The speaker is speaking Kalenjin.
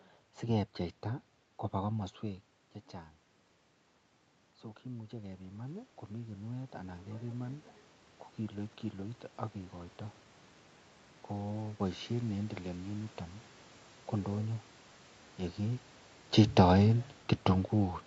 akebcheita Koba kamaswek chechang so kimuche kebiman komiten kinuet anan kebiman ko kikoit kikoit agekoito kobaishen neendeleani en yuton ko ndonyo yekibcheitoyen kitunguik